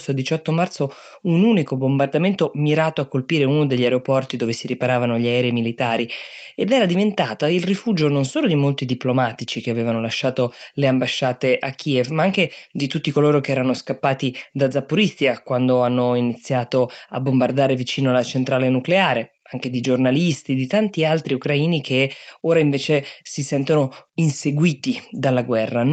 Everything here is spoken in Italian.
18 marzo un unico bombardamento mirato a colpire uno degli aeroporti dove si riparavano gli aerei militari militari ed era diventata il rifugio non solo di molti diplomatici che avevano lasciato le ambasciate a Kiev, ma anche di tutti coloro che erano scappati da Zaporizia quando hanno iniziato a bombardare vicino alla centrale nucleare anche di giornalisti, di tanti altri ucraini che ora invece si sentono inseguiti dalla guerra.